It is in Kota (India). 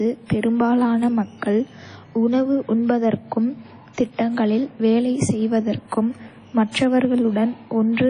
​​பெரும்பாலான மக்கள் உணவு உண்பதற்கும், திட்டங்களில் வேலை செய்வதற்கும், மற்றவர்களுடன் ஒன்று